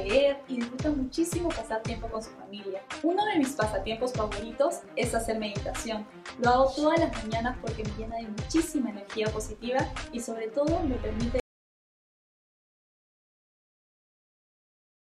leer y disfruta muchísimo pasar tiempo con su familia. Uno de mis pasatiempos favoritos es hacer meditación. Lo hago todas las mañanas porque me llena de muchísima energía positiva y sobre todo me permite